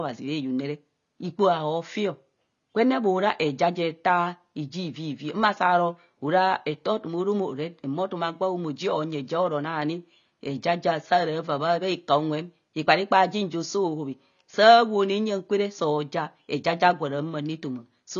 obhazi bhayong ne re ikpoa hotio gwenne mora eja tas yi vivi masa ro ara ete otum aro mo. aro mma otum agwa o mo jieng onyi eja oro naa ni eja jaa saraa vaa bha kaha unwem ikparikpaa jin jo sao hobhe saa woone nyang kwere re sio ja eja ja gwa oahumo anu etoma soo